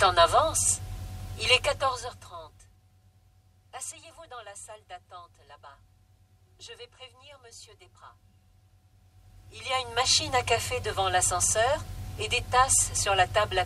en avance il est 14h30. Asseyez-vous dans la salle d'attente là-bas. Je vais prévenir Monsieur Desprats. Il y a une machine à café devant l'ascenseur et des tasses sur la table à